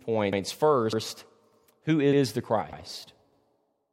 points. First, who is the Christ?